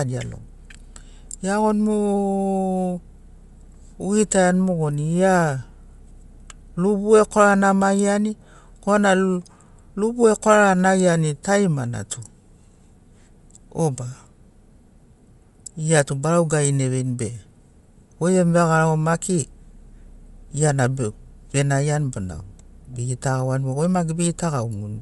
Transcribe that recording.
stadia logo beagoni mu ogitaiani mogoni gia lubu ekoranamagiani korana lubu ekoranamagiani tarimana tu oba iatu barau garina eveini be goi gemu vegarago maki giana benariani bona begitagauani goi maki begitagaumuni